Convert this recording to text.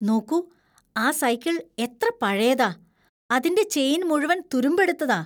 നോക്കൂ ,ആ സൈക്കിൾ എത്ര പഴയതാ, അതിന്‍റെ ചെയിൻ മുഴുവൻ തുരുമ്പെടുത്തതാ.